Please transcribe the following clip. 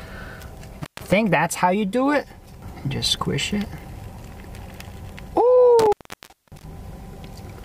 think that's how you do it. Just squish it.